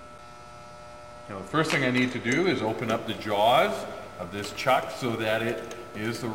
Now the first thing I need to do is open up the jaws of this chuck so that it is the